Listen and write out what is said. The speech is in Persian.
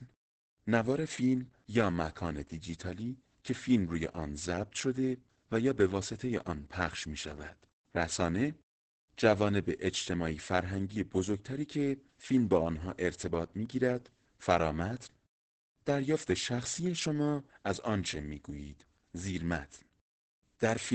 نوار فیلم یا مکان دیجیتالی که فیلم روی آن ضبط شده و یا به واسطه آن پخش می شود. رسانه جوانب اجتماعی فرهنگی بزرگتری که فیلم با آنها ارتباط می گیرد، فرامتن دریافت شخصی شما از آنچه میگویید زیر متن در فیلم